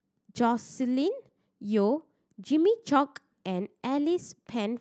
Joscelin Yeo Jimmy Chok and Alice